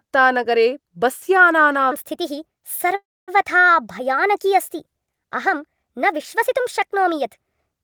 कोल्कत्तानगरे बस्यानानां स्थितिः सर्वथा भयानकी अस्ति, अहं न विश्वसितुं शक्नोमि यत् ते